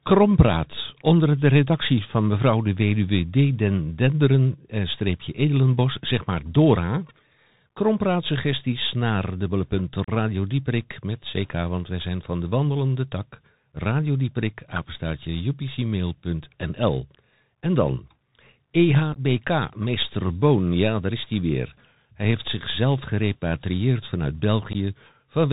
Krompraat onder de redactie van mevrouw de weduwe D. Den Denderen, eh, streepje Edelenbos, zeg maar Dora. Krompraat suggesties naar dubbele Radio Dieprik met CK, want wij zijn van de wandelende tak. Radio Dieperik, apenstaartje juppicimail.nl. En dan EHBK, meester Boon, ja daar is hij weer. Hij heeft zichzelf gerepatrieerd vanuit België vanwege